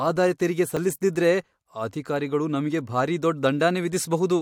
ಆದಾಯ್ ತೆರಿಗೆ ಸಲ್ಲಿಸ್ದಿದ್ರೆ, ಅಧಿಕಾರಿಗಳು ನಮ್ಗೆ ಭಾರೀ ದೊಡ್ಡ್ ದಂಡನೇ ವಿಧಿಸ್ಬಹುದು.